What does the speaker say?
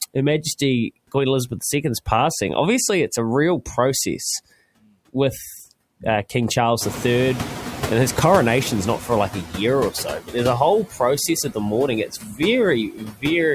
Her Majesty Queen Elizabeth II's passing. Obviously, it's a real process with uh, King Charles III. And his coronation's not for like a year or so, but there's a whole process of the morning. It's very, very,